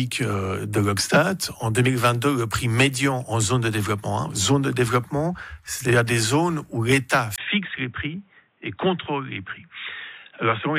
euh, de l'Ogstat, en 2022, le prix médian en zone de développement, zone de développement, c'est-à-dire des zones où l'État fixe les prix et contrôle les prix. Alors, selon les